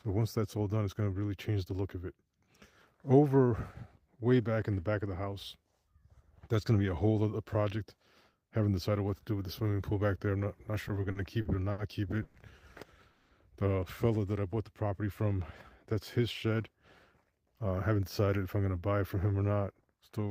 So once that's all done, it's going to really change the look of it. Over, way back in the back of the house, that's going to be a whole other project. Haven't decided what to do with the swimming pool back there. I'm not, not sure we're going to keep it or not keep it. The fella that I bought the property from, that's his shed. Uh, I haven't decided if I'm going to buy from him or not. Still,